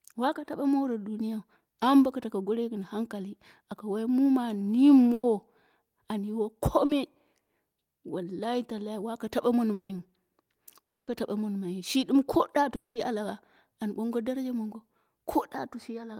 waka taba mone duniyau. Amma boka tako goroi gin hankali aka wai mumi an aimowo an yiwo kome wallahi tallahi waka taba mon maiyu, taba monmaiyu. Shi dim ko dato alaka, ko an bongo daraja mongo ko ɗato shi alaka